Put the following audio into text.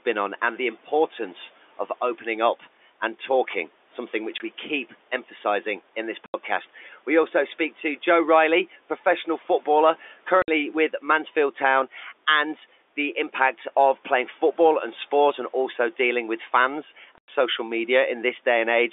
been on and the importance of opening up and talking, something which we keep emphasizing in this podcast. We also speak to Joe Riley, professional footballer, currently with Mansfield Town, and the impact of playing football and sport and also dealing with fans and social media in this day and age